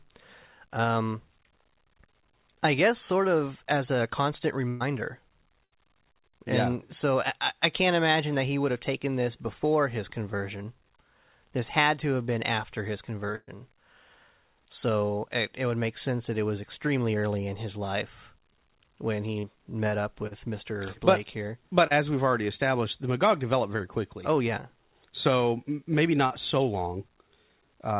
Um I guess sort of as a constant reminder. And yeah. so I, I can't imagine that he would have taken this before his conversion. This had to have been after his conversion. So it, it would make sense that it was extremely early in his life when he met up with Mr. Blake but, here. But as we've already established, the Magog developed very quickly. Oh, yeah. So maybe not so long uh,